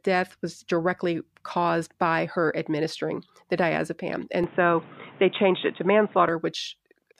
death was directly caused by her administering the diazepam. And so they changed it to manslaughter, which